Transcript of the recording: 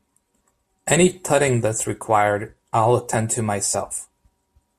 Any tutting that's required, I'll attend to myself.